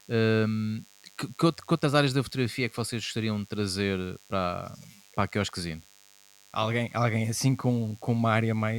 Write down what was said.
Um, que, que, áreas da fotografia é que vocês gostariam de trazer para, para a Kiosquezine? Alguém, alguém assim com, com uma área